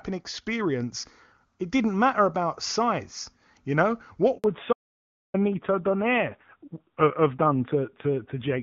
in experience, it didn't matter about size. You know, what would someone Nonito Donaire uh, have done to, to, to Jake